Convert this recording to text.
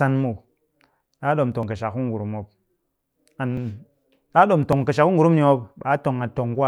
muw. Ɗaa ɗom tong kɨshak ku ngurum mop. And ɗaa ɗom tong kɨshak ku ngurum ni mop, ɓe a tong a tong ku